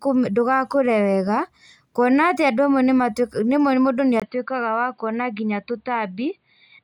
ndũgakũre wega. Kwona atĩ andũ amwe rĩmwe nĩ atuĩkaga wa kuona nginya tũtambi,